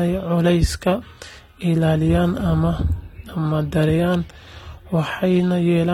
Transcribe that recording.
culeyskooda ilaashadaan ama yareeyaan maxaa yeelay